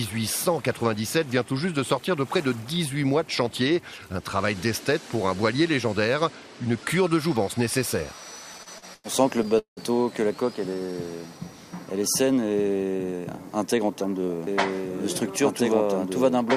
1897 vient tout juste de sortir de près de 18 mois de chantier. Un travail d'esthète pour un voilier légendaire, une cure de jouvence nécessaire. On sent que le bateau, que la coque, elle est, elle est saine et intègre en termes de, de structure, tout va, tout va d'un bloc maintenant, alors qu'avant,